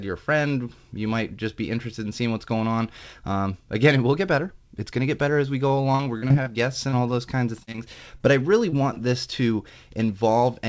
you're a friend you might just be interested in seeing what's going on um, again it will get better it's going to get better as we go along. We're going to have guests and all those kinds of things. But I really want this to involve